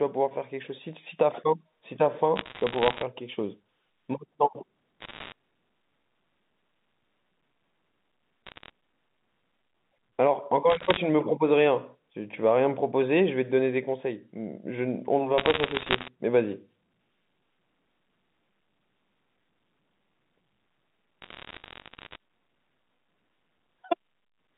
vas pouvoir faire quelque chose. Si, si t'as faim, si t'as faim, tu vas pouvoir faire quelque chose. Maintenant. Alors, encore une fois, tu ne me proposes rien. Tu, tu vas rien me proposer, je vais te donner des conseils. Je n- on ne va pas s'associer, mais vas-y.